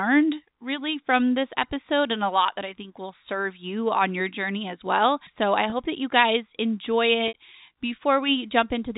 learned really from this episode and a lot that I think will serve you on your journey as well. So I hope that you guys enjoy it. Before we jump into